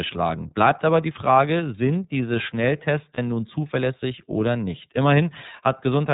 angeschlagen. Bleibt aber die Frage, sind diese Schnelltests denn nun zuverlässig oder nicht? Immerhin hat